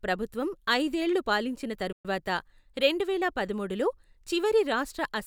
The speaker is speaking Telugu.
ప్రభుత్వం ఐదేళ్లు పాలించిన తర్వాత రెండువేల పదమూడులో చివరి రాష్ట్ర